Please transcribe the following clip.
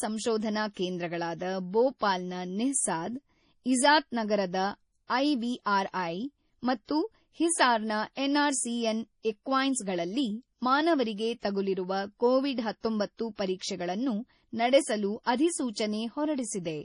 ಸಂಶೋಧನಾ ಕೇಂದ್ರಗಳಾದ ಬೋಪಾಲ್ ನ ನಿಹ್ಸಾದ್, ಇಝಾತ್ ನಗರದ ಐವಿಆರ್ ಐ ಮತ್ತು ಹಿಸಾರ್ ನ N R C on equines ಗಳಲ್ಲಿ ಮಾನವರಿಗೆ ತಗುಲಿರುವ ಕೋವಿಡ್ ೧೯ ಪರೀಕ್ಷೆಗಳನ್ನು ನಡೆಸಲು ಅಧಿಸೂಚನೆ ಹೊರಡಿಸಿದೆ.